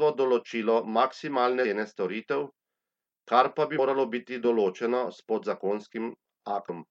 določilo maksimalne cene storitev, kar pa bi moralo biti določeno s podzakonskim aktom.